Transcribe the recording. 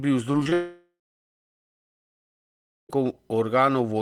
bi v združenju prejemkov organom